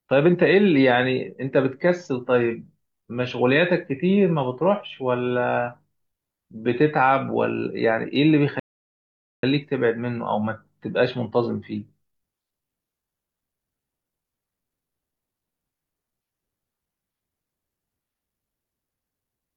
طيب انت ايه اللي يعني انت بتكسل طيب مشغولياتك كتير ما بتروحش ولا بتتعب ولا يعني ايه اللي بيخليك تبعد منه او ما تبقاش منتظم فيه